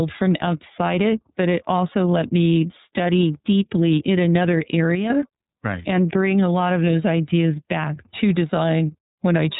from outside it, but it also let me study deeply in another area. Right. And bring a lot of those ideas back to design when I